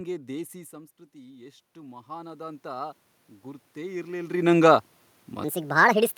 ಹಂಗೇ ದೇಸೀ ಸಂಸ್ಕೃತಿ ಎಷ್ಟ್ ಮಹಾನ್ ಅದಾಂತ ಗುರ್ತೇ ಇರ್ಲಿಲ್ರಿ ನಂಗ! ಮನ್ಸಿಗ್ ಭಾಳ ಹಿಡಿಸ್ತ್ ಬಿಡ್ರಿ